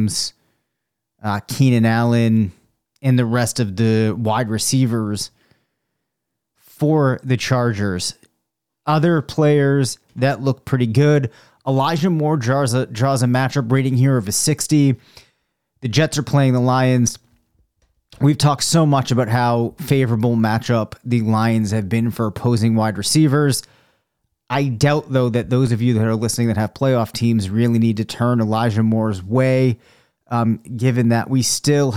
uh, Keenan Allen, and the rest of the wide receivers for the Chargers. Other players that look pretty good Elijah Moore draws a, draws a matchup rating here of a 60. The Jets are playing the Lions. We've talked so much about how favorable matchup the Lions have been for opposing wide receivers. I doubt, though, that those of you that are listening that have playoff teams really need to turn Elijah Moore's way, um, given that we still